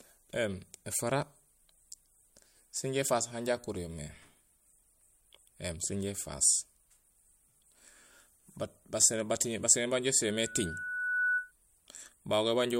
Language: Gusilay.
Ēém éfara sinja éfaas hanja akuur yoomé éém sinja éfaas bat- baséné banja uséén yoomé étiiŋ, bawogé banja